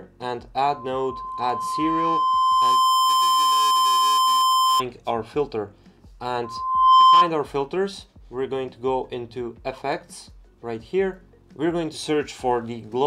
and add node, add serial. And this is the node where we'll be applying our filter. And to find our filters, we're going to go into effects right here. We're going to search for the glow